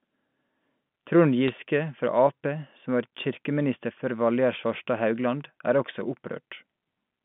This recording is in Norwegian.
Trond Giske fra Ap, som var kirkeminister før Valgerd Svarstad Haugland, er også opprørt.